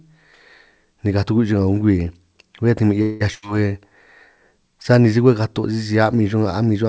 nikaj tukwi xuj nga ngo ngwii bé ta min 'hiaj xuhue, sani si ka'hue kato' sisi a'min xuj nga' a'min xuj